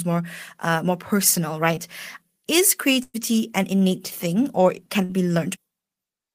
more uh, more personal right is creativity an innate thing or can it be learned